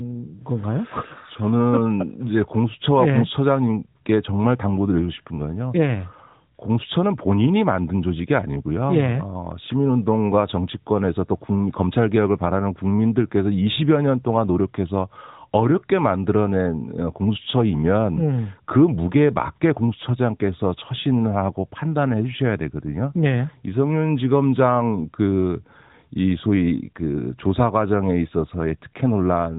건가요? 저는 이제 공수처와 네. 공수처장님 국들께 정말 당부드리고 싶은 거는요 예. 공수처는 본인이 만든 조직이 아니고요. 예. 어, 시민운동과 정치권에서 또 국민, 검찰개혁을 바라는 국민들께서 20여 년 동안 노력해서 어렵게 만들어낸 어, 공수처이면 음. 그 무게에 맞게 공수처장께서 처신을 하고 판단해 을 주셔야 되거든요. 예. 이성윤 지검장 그이 소위 그 조사 과정에 있어서의 특혜 논란도